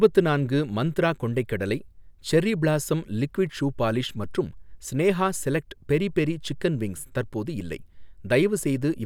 இருபத்து நான்கு மந்த்ரா கொண்டைக் கடலை, cherry blossom liquid shoe polish மற்றும் Sneha select peri peri chicken wings தற்போது இல்லை, தயவுசெய்து